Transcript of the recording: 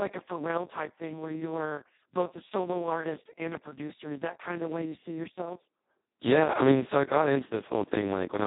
like a Pharrell type thing where you're both a solo artist and a producer. Is that kind of the way you see yourself? Yeah, I mean, so I got into this whole thing like when I